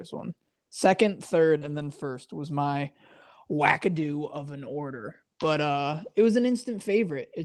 one. Second, third, and then first was my wackadoo of an order. But uh, it was an instant favorite. It's